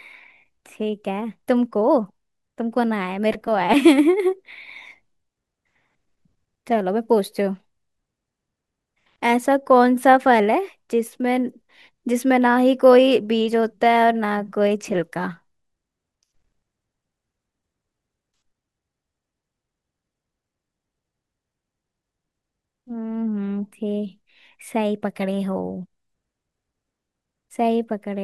है तुमको तुमको ना आए मेरे को आए चलो मैं पूछती हूँ ऐसा कौन सा फल है जिसमें जिसमें ना ही कोई बीज होता है और ना कोई छिलका हम्म ठीक सही पकड़े हो सही पकड़े